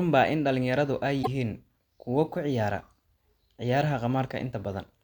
runbaa in dhalinyaradu ay yihiin kuwa ku ciyaara ciyaaraha khamaarka inta badan?